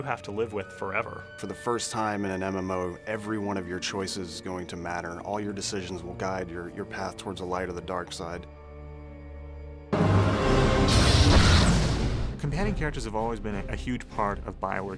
have to live with forever. For the first time in an MMO, every one of your choices is going to matter. All your decisions will guide your, your path towards the light or the dark side. characters have always been a, a huge part of Bioware